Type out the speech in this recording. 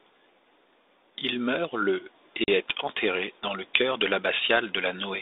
Il meurt le et est enterré dans le chœur de l'abbatiale de la Noë.